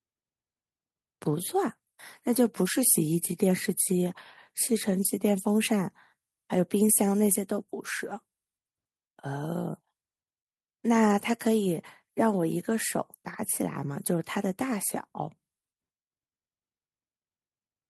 不算，那就不是洗衣机、电视机、吸尘机、电风扇，还有冰箱那些都不是。哦，那它可以让我一个手拿起来吗？就是它的大小，